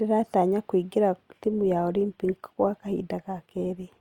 Nĩdiratanya kũigĩra timũ ya olympic gwa kahinda ga kerĩ